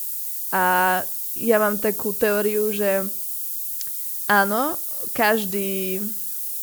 A ja mám takú teóriu, že áno, každý